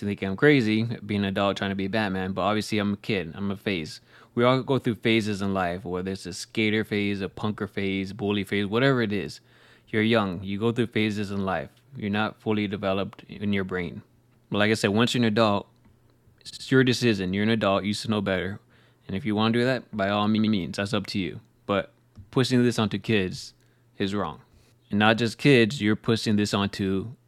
think I'm crazy being an adult trying to be Batman, but obviously I'm a kid, I'm a phase. We all go through phases in life, whether it's a skater phase, a punker phase, bully phase, whatever it is you're young. You go through phases in life. You're not fully developed in your brain. But like I said, once you're an adult, it's your decision. You're an adult. You should know better. And if you want to do that, by all means, that's up to you. But pushing this onto kids is wrong. And not just kids, you're pushing this onto